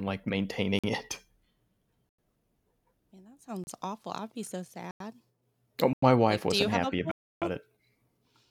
like maintaining it sounds awful. I'd be so sad. Oh, my wife like, wasn't happy about it.